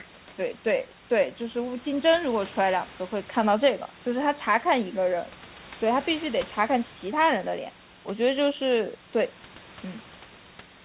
是对对对，就是乌竞争，如果出来两次会看到这个，就是他查看一个人，对他必须得查看其他人的脸。我觉得就是对，嗯